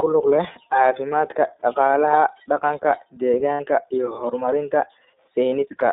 ku lug leh caafimaadka, dhaqaalaha, dhaqanka, deegaanka, iyo horumarinta sayniska.